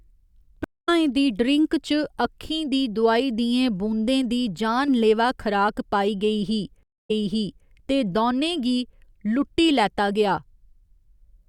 भ्राएं दी ड्रिंक च अक्खीं दी दोआई दियें बूंदें दी जानलेवा खराक पाई गेई ही ते दौनें गी लुट्टी लैता गेआ।